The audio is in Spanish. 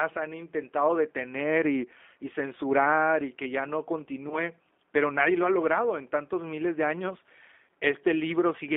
han intentado detener y, censurar y que ya no continúe, pero nadie lo ha logrado en tantos miles de años. Este libro sigue